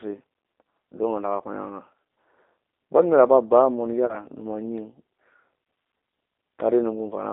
use? On nga naka hwenga nga bɔrh nerha ba ba mɔ ni yaha numa nyin tarhe num kpu vaa na